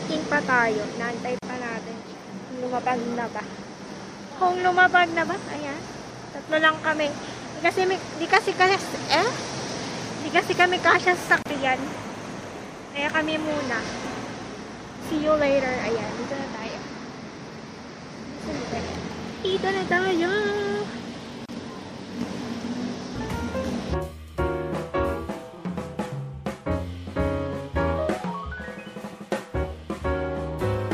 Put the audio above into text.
pa tayo. Naantay pa natin. Lumabag na ba? Kung lumabag na ba? Ayan. Tatlo lang kami. Kasi di kasi kasi eh di kasi kami kasya sa sakyan. Kaya kami muna. See you later. Ayan, dito na tayo. Dito na tayo. Dito na tayo.